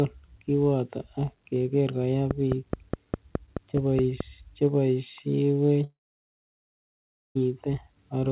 kiwoto, ak kegeer koyaa bik cheboishiwech chenyite